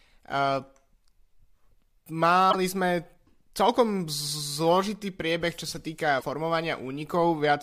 e, mali sme celkom zložitý priebeh, čo sa týka formovania únikov,